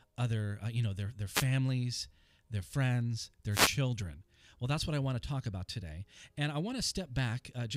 other, uh, you know, their, their families? their friends, their children. Well, that's what I want to talk about today. And I want to step back uh,